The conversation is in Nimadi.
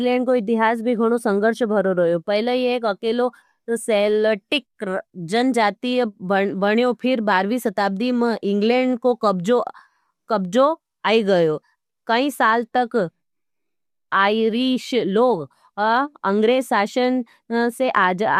आईरलेंड को इतिहास भी गणों संघर्ष भरो रहो। पहले एक अकेलो सेल्टिक जनजाती बन्यों। फिर बारहवी शताब्दी में इंग्लेंड को कब्जों आई गएओ। कई साल तक आईरीश लोग अंग्रेज शासन से आजादी